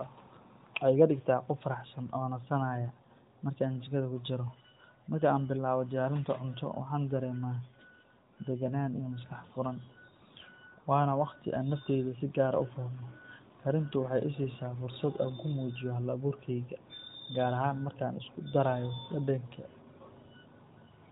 ah waxay iga dhigtaa qof faraxsan oo nasanaya marka aan jikada ku jiro. Marka aan bilaabo diyaarinta cunto, waxaan dareemaa degganaan iyo maskax furan, waana wakhti aan naftayda si gaar ah u fahmo. Karintu waxay i siisaa fursad aan ku muujiyo hal abuurkayga, gaar ahaan marka aan isku darayo dhadhanka